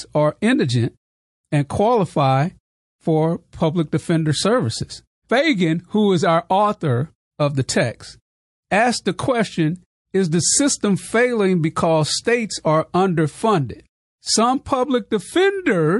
are indigent and qualify for public defender services. Fagin, who is our author of the text, asked the question is the system failing because states are underfunded. Some public defenders